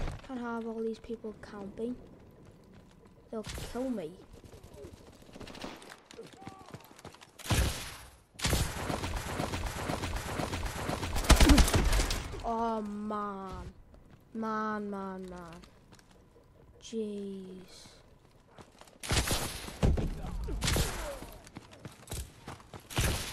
Can't have all these people camping. They'll kill me. oh man. Man, man, man. Jeez.